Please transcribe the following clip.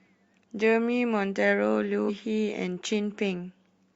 Jeremy Monteiro Liu Peihe and Chin Peng